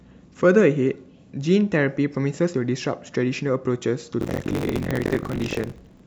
further ahead gene therapy promises to disrupt traditional approaches to tackling the inherited condition